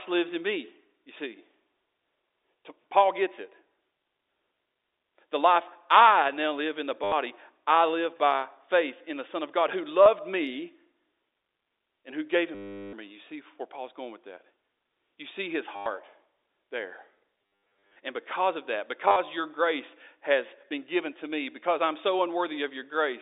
lives in me. You see, Paul gets it. The life I now live in the body, I live by faith in the Son of God who loved me and who gave me. You see where Paul's going with that. You see his heart there. And because of that, because your grace has been given to me, because I'm so unworthy of your grace,